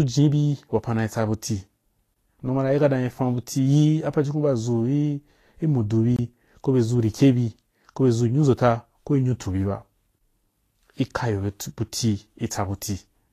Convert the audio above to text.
jini bi wapan na tsa buti numa ra i ka dan i fan bu tii yi paju kim baa dʒu ki mndu, koh be dʒu rikye bi koh be dʒu nyunuʒota, koh nyunutu bi ba. Ɪ kaya bye budii i tsa bu tii